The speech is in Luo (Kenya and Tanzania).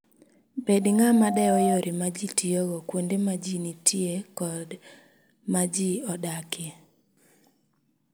Bed ng'ama dewo yore ma ji tiyogo kuonde ma ji nitie kod ma ji ok odakie.